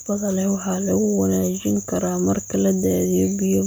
leh waxa lagu wanaajin karaa marka la daadiyo biyo